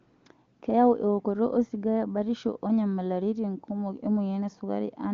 Keyau ewokoto osigara batisho oonyamalaritin kumok emoyian esukari